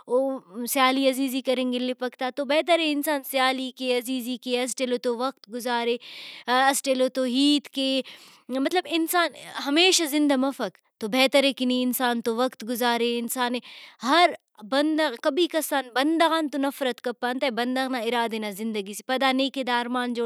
او سیالی عزیزی کرنگ الیپک تا تو بہترے انسان سیالی کے عزیزی کے اسٹ ایلو تو وقت گزارے (voice)اسٹ ایلو تو ہیت کے مطلب انسان ہمیشہ زندہ مفک تو بہترے کہ نی انسان تو وقت گزارے انسانے ہر بندغ کبھی کسان بندغان تو نفرت کپہ انتئے بندغ نا اِرا دے نا زندگی سے پدا نیکہ دا ارمان جوڑ